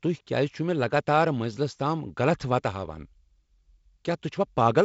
تُہۍ کیٛاز چھو مےٚ لگاتار منزلس تام غلط وتہ ہاوان۔ کیٛاہ تُہۍ چُھوا پاگل؟